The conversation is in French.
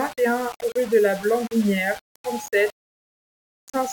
vingt et un rue de la Blandinière, trente-sept, cinq